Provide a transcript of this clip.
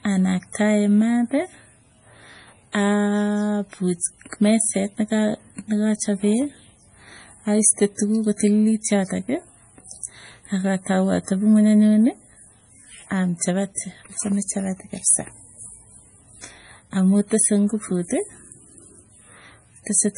anaktae maat aapuch meset neka nekachape. Aiste tukuk kotililiy yotoki, akatau atepungweny anyuny, aam chapati, achame chapati kabsa. Amuu tese nguvuti tese